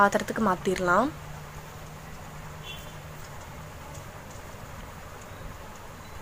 பாத்திரத்துக்கு மாற்றிடலாம்